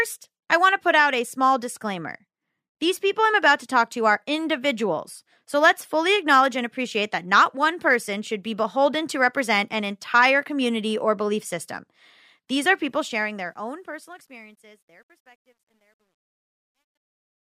first, I want to put out a small disclaimer. These people I'm about to talk to are individuals, so let's fully acknowledge and appreciate that not one person should be beholden to represent an entire community or belief system. These are people sharing their own personal experiences, their perspectives, and their beliefs. End of disclaimer.